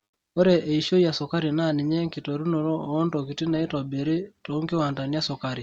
Ore eishoi esukari na ninye enkiterunotoo oo ntokitin naitobiri tonkiwandani esukari.